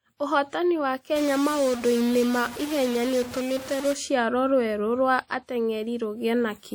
Ũhootani wa Kenya maũndũ-inĩ ma ihenya nĩ ũtũmĩte rũciaro rwerũ rwa ateng'eri rũgĩe na